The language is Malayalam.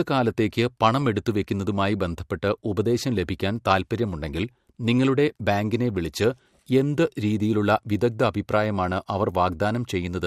ദീർഘകാലത്തേക്ക് പണം എടുത്ത് വെക്കുന്നതുമായി ബന്ധപ്പെട്ട് ഉപദേശം ലഭിക്കാൻ താൽപ്പര്യമുണ്ടെങ്കിൽ, നിങ്ങളുടെ ബാങ്കിനെ വിളിച്ച് എന്ത് രീതിയിലുള്ള വിദഗ്ദ്ധാഭിപ്രായമാണ് അവർ വാഗ്ദാനം ചെയ്യുന്നതെന്ന്